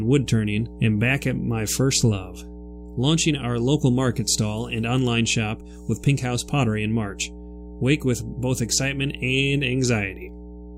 wood turning, and back at my first love. Launching our local market stall and online shop with Pink House Pottery in March. Wake with both excitement and anxiety.